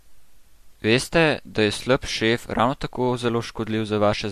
Veste, da je slab šef ravno tako zelo škodljiv za vaše